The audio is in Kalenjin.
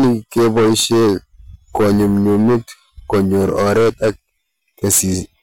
ni cheboishe konyumnyumit konyor oret ak